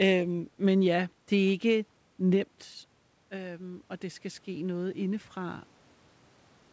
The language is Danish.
øhm, men ja, det er ikke nemt, øhm, og det skal ske noget indefra,